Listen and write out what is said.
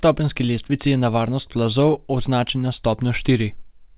petstopenjski lestvici je nevarnost plazov označena s stopnjo štiri.